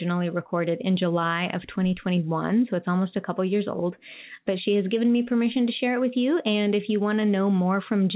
originally recorded in July of 2021. So, it's almost a couple years old. But she has given me permission to share it with you. And if you want to know more from